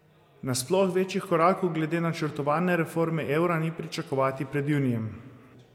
Na sploh večjih korakov glede načrtovane reforme evra ni pričakovati pred junijem.